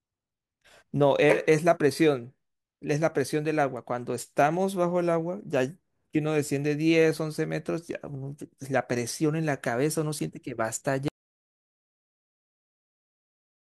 No, e- es la presión, es la presión del agua. Cuando estamos bajo el agua, ya que uno desciende 10, 11 metros, ya uno- la presión en la cabeza, uno siente que va a estallar,